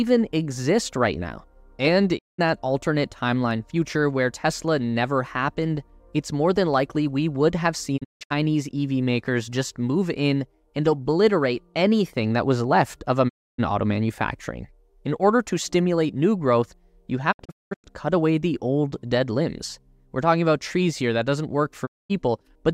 even exist right now. And that alternate timeline future where Tesla never happened, it's more than likely we would have seen the Chinese EV makers just move in and obliterate anything that was left of American auto manufacturing. In order to stimulate new growth, you have to first cut away the old dead limbs. We're talking about trees here. That doesn't work for people, but